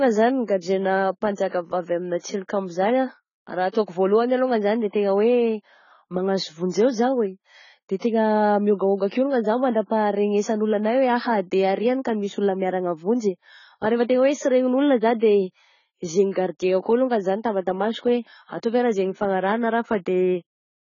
zany no gadraina mpanjakavavy amina tilikambo izany ah, raha ataoko voalohany alongany izany de tegna hoe manantso vonjeo zaho eh, de tegna mihogahoga akeo alongany zah mandra-paharenesan'olona agna hoe ahah de ary agny ka misy olona miharagna vonjy, fa rehefa hoe tsy rehign'ny olona zaho de zegny gardien akao longany zany tambatambaziko hoe ataovy a raha zay hifagnarahana raha fa de